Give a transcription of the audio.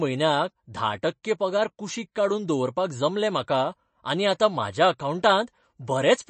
म्हयन्याक धा टक्के पगार कुशीक काडून दवरपाक जमलें म्हाका आनी आतां म्हज्या अकावंटांत बरेच